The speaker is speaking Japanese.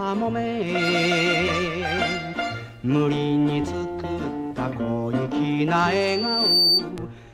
もめ無理に作った小粋な笑顔